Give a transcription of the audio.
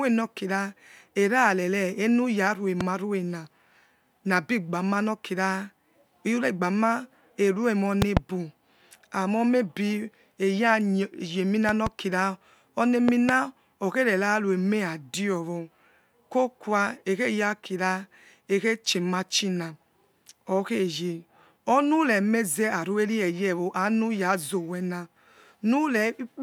nokira erariere onora remarin nabigbomaneking eroimo rebu amon may be erageminamoking pokokuwa ekheraking ekhe ciemachi na okkeye onuremeze khamyere yews nerazowena nure